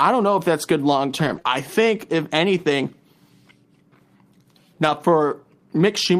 I don't know if that's good long term. I think, if anything, now for Mick